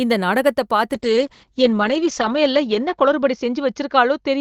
இந்த நாடகத்த பாத்துட்டு என் மனைவி சமையல்ல என்ன கொளறுப்படி செஞ்சி வச்சிருக்காலோ